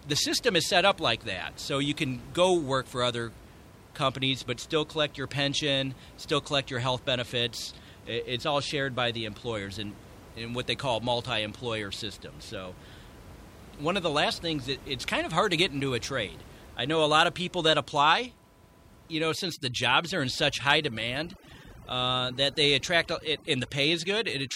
The system is set up like that, so you can go work for other companies, but still collect your pension, still collect your health benefits. It's all shared by the employers. And in what they call multi-employer systems, So one of the last things it's kind of hard to get into a trade. I know a lot of people that apply, you know, since the jobs are in such high demand. Uh, that they attract, and the pay is good. It